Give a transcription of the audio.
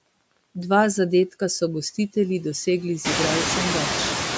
Dva zadetka so gostitelji dosegli z igralcem več.